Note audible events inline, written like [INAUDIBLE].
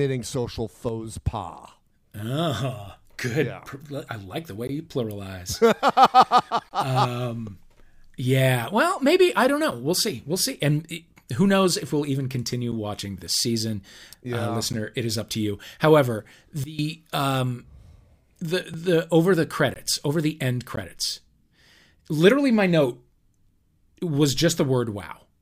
social faux pas. Oh, good. Yeah. I like the way you pluralize. [LAUGHS] um, yeah. Well, maybe I don't know. We'll see. We'll see. And who knows if we'll even continue watching this season, uh, yeah. uh, listener? It is up to you. However, the um, the the over the credits, over the end credits, literally my note was just the word "wow,"